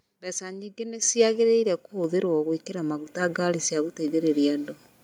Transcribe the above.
Mbeca nyingĩ nĩ ciagĩrĩire kũhũthĩrũo gwĩkĩra maguta ngaari cia gũteithĩrĩria andũ